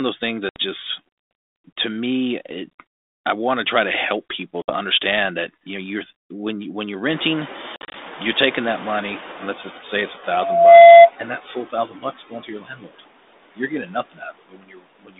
of those things that just, to me, it, I want to try to help people understand that you know you're when you when you're renting. You're taking that money, and let's just say it's a thousand bucks, and that full thousand bucks going to your landlord. You're getting nothing out of it, but when you're when